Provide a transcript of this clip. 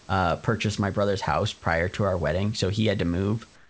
uh, purchase my brother's house prior to our wedding. So he had to move